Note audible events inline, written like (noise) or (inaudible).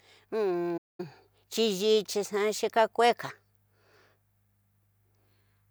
(hesitation) tiyi tiyi xika kueka.